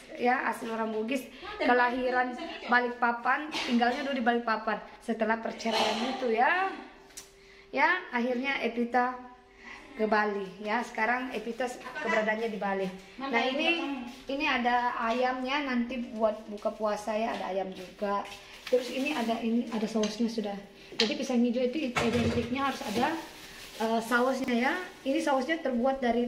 ya asli orang Bugis kelahiran Balikpapan tinggalnya dulu di Balikpapan setelah perceraian itu ya ya akhirnya Epita ke Bali ya. Sekarang Epitas keberadaannya di Bali. Nah, ini ini ada ayamnya nanti buat buka puasa ya, ada ayam juga. Terus ini ada ini ada sausnya sudah. Jadi pisang hijau itu identiknya harus ada uh, sausnya ya. Ini sausnya terbuat dari